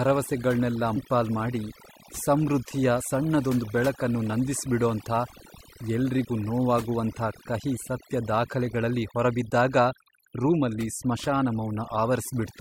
ಭರವಸೆಗಳ್ನೆಲ್ಲ ಮಣ್ಣ್ಪಾಲ್ ಮಾಡಿ, ಸಮೃದ್ಧಿಯ ಸಣ್ಣದೊಂದ್ ಬೆಳಕನ್ನು ನಂದಿಸ್ಬಿಡೋಂಥ, ಎಲ್ರಿಗೂ ನೋವಾಗುವಂಥ ಕಹಿ ಸತ್ಯ ದಾಖಲೆಗಳಲ್ಲಿ ಹೊರಬಿದ್ದಾಗ ರೂಮಲ್ಲಿ ಸ್ಮಶಾನ ಮೌನ ಆವರಿಸ್ಬಿಡ್ತು.